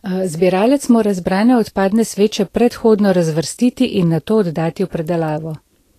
Zbiralec mora zbrane odpadne sveče predhodno razvrstiti in nato oddati v predelavo.